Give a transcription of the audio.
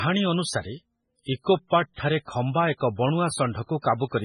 କାହାଣୀ ଅନୁସାରେ, ଇକୋପ୍ ପାଟ୍‌ଠାରେ ଖମ୍ବା ଏକ ବଣୁଆ ଷଣ୍ଢକୁ କାବୁ